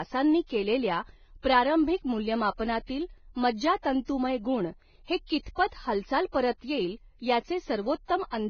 तासांनी केलेल्या प्रारंभिक मूल्यमापनातील मज्जातंतुमय गुण हे कितपत हालचाल परत येईल याचे सर्वोत्तम